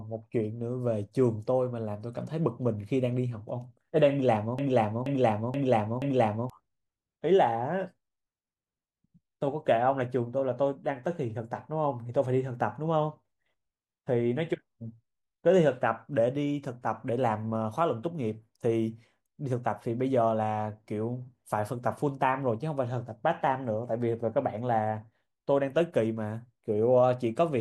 một chuyện nữa về trường tôi mà làm tôi cảm thấy bực mình khi đang đi học ông Ê, đang đi làm không ý là á, tôi có kể ông là trường tôi là tôi đang tới kỳ thực tập đúng không thì tôi phải đi thực tập đúng không thì nói chung tới đi thực tập để đi thực tập để làm ờ, khóa luận tốt nghiệp thì đi thực tập thì bây giờ là kiểu phải thực tập full time rồi chứ không phải thực tập part time nữa tại vì về các bạn là tôi đang tới kỳ mà kiểu ờ, chỉ có việc